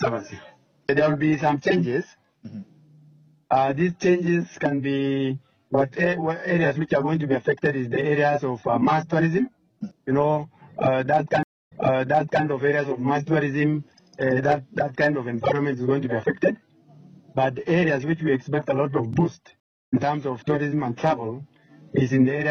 Conservancy. There will be some changes. Mm -hmm. these changes can be what, what, areas which are going to be affected is the areas of uh, mass tourism, you know, uh, that kind of areas of mass tourism, that, that kind of environment is going to be affected. But areas which we expect a lot of boost in terms of tourism and travel is in the areas